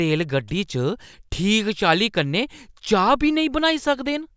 रेलगड्डी च ठीक चाल्ली कन्नै चाह् बी नेईं बनाई सकदे न!